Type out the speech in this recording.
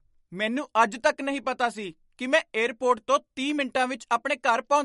ਮੈਨੂੰ ਅੱਜ ਤੱਕ ਨਹੀਂ ਪਤਾ ਸੀ ਕੀ ਮੈਂ ਏਅਰਪੋਰਟ ਤੋਂ ਤੀਹ ਮਿੰਟਾਂ ਵਿੱਚ ਆਪਣੇ ਘਰ ਪਹੁੰਚ